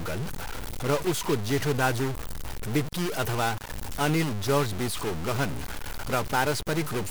दुग्गल र उसको जेठो दाजु विक्की अथवा अनिल जर्जबिचको गहन र पारस्परिक